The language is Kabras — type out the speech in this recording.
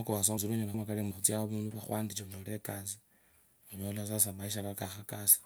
kawasoma onywa khutsia avundu tawe